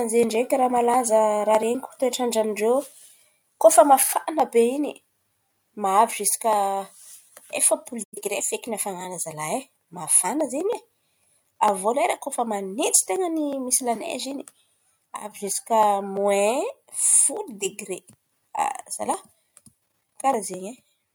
an̈y ze ndraiky, raha malaza, raha ren̈iko, toetrandra amin-drô, koa fa mafana be in̈y, mahavy ziska efapolo degre feky, hafan̈ano zalah ai! Mafana zen̈y ai! Avô koa fa manintsy lera misy la neizy in̈y. Avy ziska moain folo degre, a zalah! Karàn’izen̈y ai.